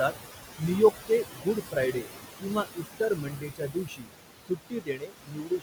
नियोक्ते Good Friday किंवा Easter मंडेच्या दिवशी सुट्टी देणे निवडू